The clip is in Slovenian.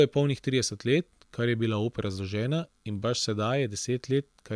je polnih trideset let, kar je bila opera zložena in baš sedaj je deset let kar